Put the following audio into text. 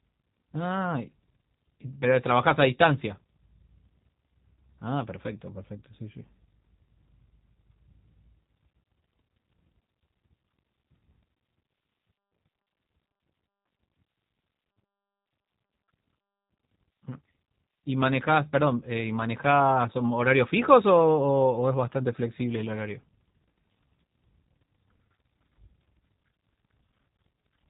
Ah, pero trabajás a distancia. Ah, perfecto, perfecto, sí, sí. ¿Y manejás, perdón, eh, ¿y manejás um, horarios fijos o, o- o es bastante flexible el horario?